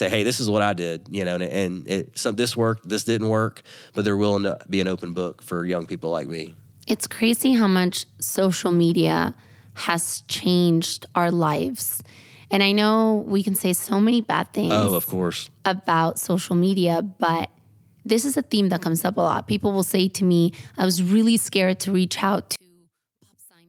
say, "Hey, this is what I did," you know, and, and it, some this worked, this didn't work, but they're willing to be an open book for young people like me. It's crazy how much social media has changed our lives. And I know we can say so many bad things. Oh, of course. About social media, but this is a theme that comes up a lot. People will say to me, I was really scared to reach out to Bob Simon,